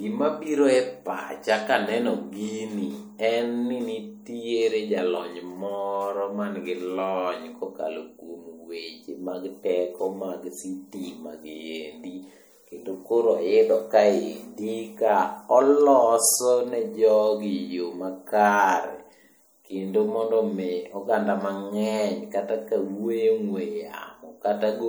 Gima biro e pacha kaneno gini, en ni nitiere jalony moro mangi lony kokalo kuom weche mag teko mag sitima giendi kendo koro oidho kaendi ka oloso ne jogi yo makare, kendo mondo omi oganda mang'eny kata ka wuoyo e ong'we yamo, kata go